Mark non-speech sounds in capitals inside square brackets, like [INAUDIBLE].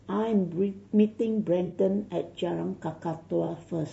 I am [UNINTELLIGIBLE] meeting Brendon at Jalan Kakatua first